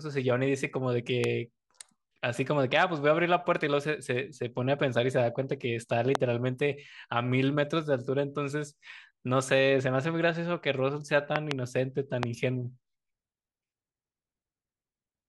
su sillón y dice como de que Así como de que, ah, pues voy a abrir la puerta y luego se, se, se pone a pensar y se da cuenta que está literalmente a mil metros de altura. Entonces, no sé, se me hace muy gracioso que Russell sea tan inocente, tan ingenuo.